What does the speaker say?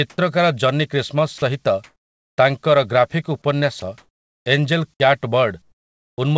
ଚିତ୍ରକାର Johnnie Christmas ସହିତ ତାଙ୍କର ଗ୍ରାଫିକ୍ ଉପନ୍ୟାସ 'ଏଞ୍ଜେଲ୍ କ୍ୟାଟ୍‌ବର୍ଡ଼'